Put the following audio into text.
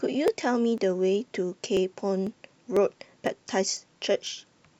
Could YOU Tell Me The Way to Kay Poh Road Baptist Church